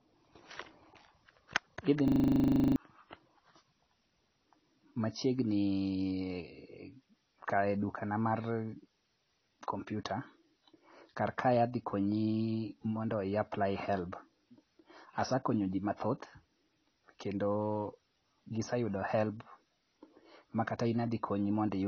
Idhi Machiegni e dukana mar kompyuta. Kar kae adhi konyi mondo i apply HELB. asekonyo ji mathoth kendo giseyudo HELB makata in adhi konyi mondo